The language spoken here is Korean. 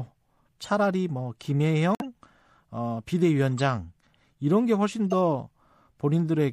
차라리 뭐 김혜영 어 비대위원장 이런 게 훨씬 더 본인들에게는